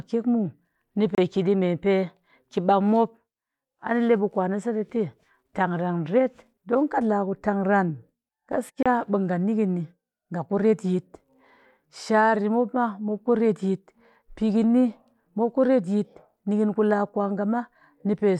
kyek muw nipe kiɗii mebee ki ɓaam mop. Anile kwan a sat a tɨ tangran ret don kat laa ku tangran gaskiya ɓe nga nikɨn ni ku retyit shaarni mop ma ku retyit pikɨn mop ku retyit, nikɨn kula kwa nga ma nipe